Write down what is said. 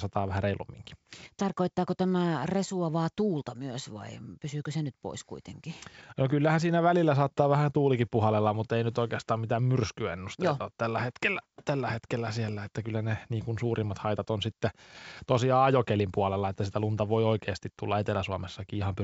sataa vähän reilumminkin. Tarkoittaako tämä resuavaa tuulta myös vai pysyykö se nyt pois kuitenkin? No kyllähän siinä välillä saattaa vähän tuulikin puhallella, mutta ei nyt oikeastaan mitään myrskyennusteita ole tällä hetkellä, tällä hetkellä siellä. Että kyllä ne niin kuin suurimmat haitat on sitten tosiaan ajokelin puolella, että sitä lunta voi oikeasti tulla Etelä-Suomessakin ihan